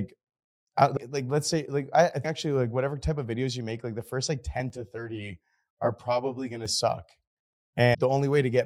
uh, like like let's say like I, I think actually like whatever type of videos you make like the first like 10 to 30 are probably going to suck. And the only way to get